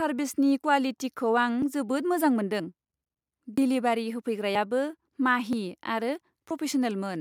सारभिसनि क्वालिटिखौ आं जोबोद मोजां मोनदों। डिलिभारि होफैग्रायाबो माहि आरो प्रफेस'नेलमोन।